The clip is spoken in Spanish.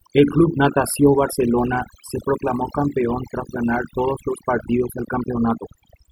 El Club Natació Barcelona se proclamó campeón tras ganar todos los partidos del campeonato.